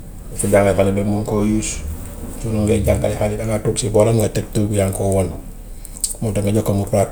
Dinga ko jàngal xale bi ba mu mun koo use si noonu ngay jàngalee xale bi dangaa toog si booram nga tëb tëb yaa ngi ko wan, moom tam nga jox ko mu